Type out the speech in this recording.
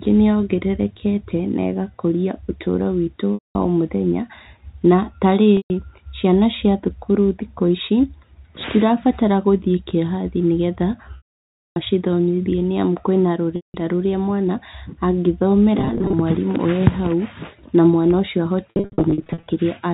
nĩyongererekete na ĩgakũria ũtũro witũ o mũthenya, na, tarĩrĩ, ciana cia thukuru thikũ ici citirabatara gũthiĩ kĩrathi nĩgetha acithomithie nĩamu kwĩna rũrenda rũrĩa mwana angĩthomera na mwarimũ e hau, na mwana ũcio ahote kũnyita kĩrĩa